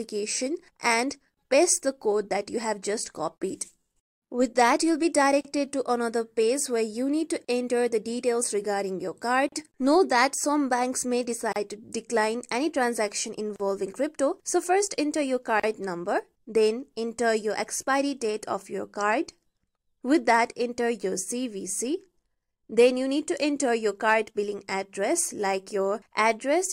application and paste the code that you have just copied. With that, you'll be directed to another page where you need to enter the details regarding your card. Know that some banks may decide to decline any transaction involving crypto. So first enter your card number, then enter your expiry date of your card. With that, enter your CVC. Then you need to enter your card billing address like your address,